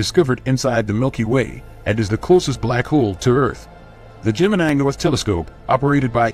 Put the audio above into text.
discovered inside the Milky Way and is the closest black hole to Earth. The Gemini North Telescope, operated by